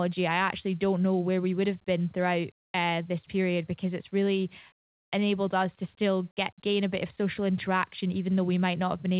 I actually don't know where we would have been throughout uh, this period because it's really enabled us to still get gain a bit of social interaction, even though we might not have been